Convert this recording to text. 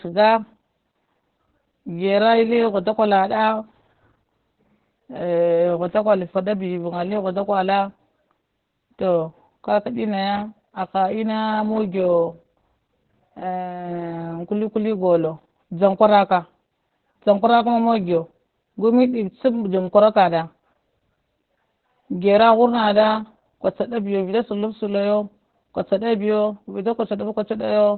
hagga gerayi talli ghattakuala ɗa ghattaɗul faɗaɓi ta evanga ghattakula toh kakadi naya hah enna moggiyo kulikuwo golowo jannkuarakwa, jankuarakowo moggiyo gummi bicabb jankwarakwa da gerra warradaɗa kwadadab biya vo vita sulasuliyowo kuacadabiyowo vita kuacadab kuacadayowo